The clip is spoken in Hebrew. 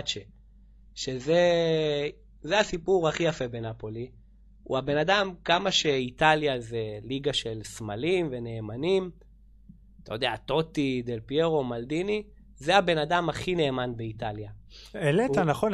שזה זה הסיפור הכי יפה בנפולי. הוא הבן אדם, כמה שאיטליה זה ליגה של סמלים ונאמנים, אתה יודע, טוטי, דל פיירו, מלדיני, זה הבן אדם הכי נאמן באיטליה. העלית, הוא... נכון,